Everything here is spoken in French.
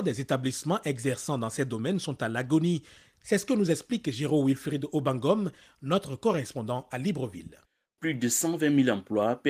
des établissements exerçant dans ces domaines sont à l'agonie. C'est ce que nous explique Géraud Wilfrid Obangom, notre correspondant à Libreville. Plus de 120 000 emplois